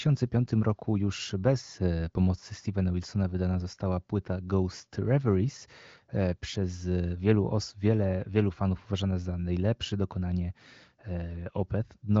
2005 roku już bez e, pomocy Stevena Wilsona wydana została płyta Ghost Reveries, e, przez wielu os wiele, wielu fanów uważana za najlepsze dokonanie e, Opeth. No,